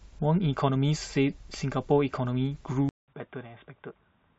one economist said Singapore's economy grew better than expected